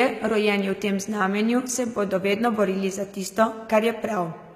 rojeni v tem znamenju, se bodo vedno borili za tisto, kar je prav.